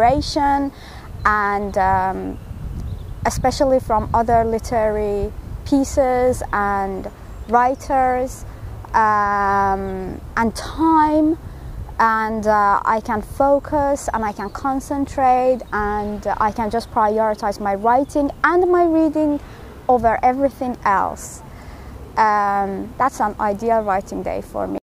inspiration and um, especially from other literary pieces and writers um, and time and uh, I can focus and I can concentrate and I can just prioritize my writing and my reading over everything else. Um, that's an ideal writing day for me.